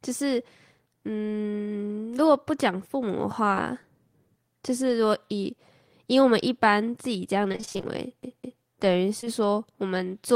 就是，嗯，如果不讲父母的话，就是说以，以我们一般自己这样的行为，等于是说我们做